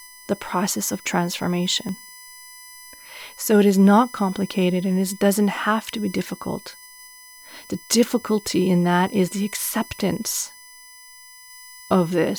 the process of transformation. So it is not complicated and it doesn't have to be difficult. The difficulty in that is the acceptance of this.